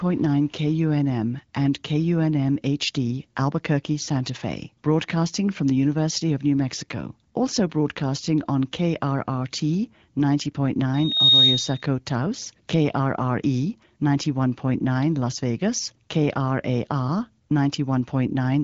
89.9 KUNM and KUNM HD, Albuquerque, Santa Fe, broadcasting from the University of New Mexico. Also broadcasting on KRRT 90.9 Arroyo Seco Taos, KRRE 91.9 Las Vegas, KRAR 91.9